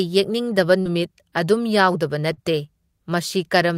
ꯌꯦꯛꯅꯤꯡꯗꯕ ꯅꯨꯃꯤꯠ ꯑꯗꯨꯝ ꯌꯥꯎꯗꯕ ꯅꯠꯇꯦ, ꯃꯁꯤ ꯀꯔꯝꯅ